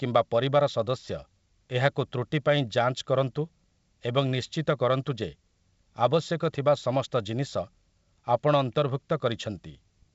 କିମ୍ବା ପରିବାର ସଦସ୍ୟ ଏହାକୁ ତ୍ରୁଟି ପାଇଁ ଯାଞ୍ଚ କରନ୍ତୁ ଏବଂ ନିଶ୍ଚିତ କରନ୍ତୁ ଯେ ଆବଶ୍ୟକ ଥିବା ସମସ୍ତ ଜିନିଷ ଆପଣ ଅନ୍ତର୍ଭୁକ୍ତ କରିଛନ୍ତି ।